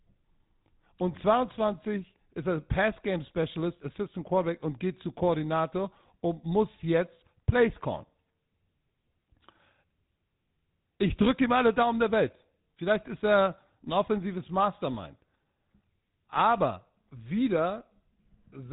Und 22 ist er Pass Game Specialist, Assistant Quarterback und geht zu Koordinator und muss jetzt Place callen. Ich drücke ihm alle Daumen der Welt. Vielleicht ist er ein offensives Mastermind. Aber wieder, sage